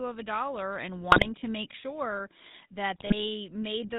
of a dollar and wanting to make sure that they made